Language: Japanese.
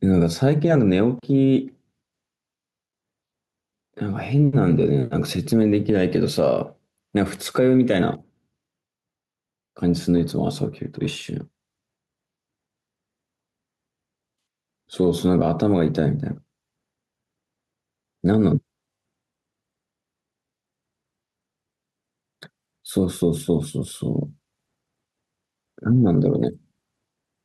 なんか最近なんか寝起き、なんか変なんだよね。なんか説明できないけどさ、なんか二日酔いみたいな感じするの、いつも朝起きると一瞬。そうそう、なんか頭が痛いみたいな。なんなんそうそうそうそうそう。なんなんだろうね。